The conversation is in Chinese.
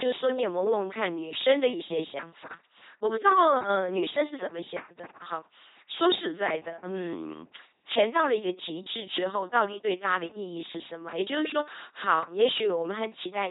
就说，你有没有问问看女生的一些想法？我不知道，呃，女生是怎么想的了哈。说实在的，嗯，钱到了一个极致之后，到底对大家的意义是什么？也就是说，好，也许我们很期待